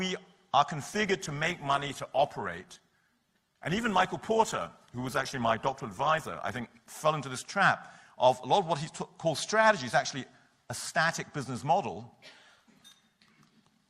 we are configured to make money to operate, and even Michael Porter, who was actually my doctoral advisor, I think fell into this trap of a lot of what he t- calls strategy is actually a static business model